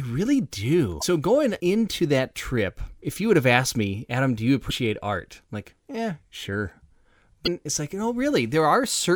really do. So going into that trip, if you would have asked me, Adam, do you appreciate art? I'm like, yeah, sure. then it's like, oh, really? There are certain